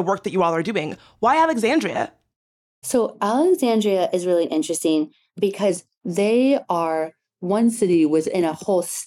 work that you all are doing. Why Alexandria? So, Alexandria is really interesting because they are one city within a whole